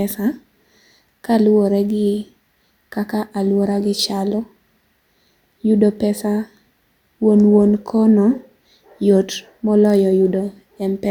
m-pesa kaluwore gi kaka aluora gi chalo. Yudo pesa wuon wuon kono yot moloyo yudo m-